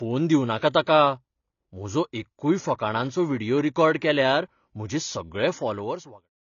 Phone दिवूं नाका ताका. म्हजो एक्कूय फकाणांचो व्हिडियो रेकॉर्ड केल्यार, म्हजे सगळे फॉलोअर्स वगडायतलों